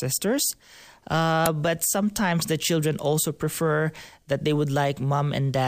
ancestors. Uh, but sometimes the children also prefer that they would like mom and